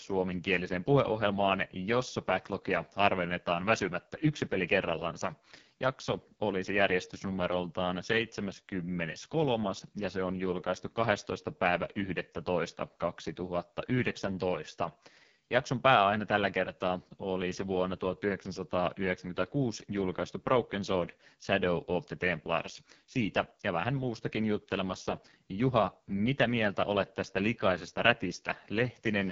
suomenkieliseen puheohjelmaan, jossa backlogia harvennetaan väsymättä yksi peli kerrallansa. Jakso olisi järjestysnumeroltaan 73. ja se on julkaistu 12. päivä 11. 2019. Jakson pääaiheena tällä kertaa olisi vuonna 1996 julkaistu Broken Sword Shadow of the Templars. Siitä ja vähän muustakin juttelemassa Juha, mitä mieltä olet tästä likaisesta rätistä? Lehtinen